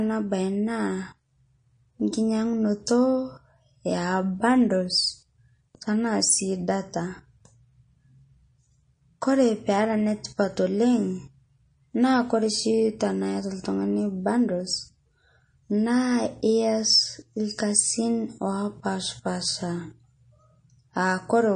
ana bayi naa nkinyang'unoto e bundles tana sii data. Kore pee era netipaat oleng naa kore shii tana eeta ltung'ani bundles naa eas lkasin opaspasha aa kore